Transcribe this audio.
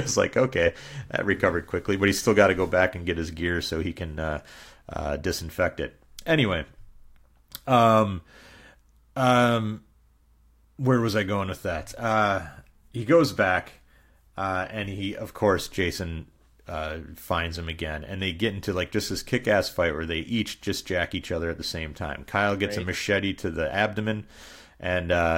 just like okay, that recovered quickly, but he's still got to go back and get his gear so he can uh, uh, disinfect it. Anyway, um, um, where was I going with that? Uh, he goes back. Uh, and he, of course, Jason uh, finds him again, and they get into like just this kick-ass fight where they each just jack each other at the same time. Kyle gets a machete to the abdomen, and uh,